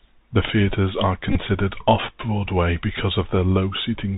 The theaters are considered Off-Broadway because of their low seating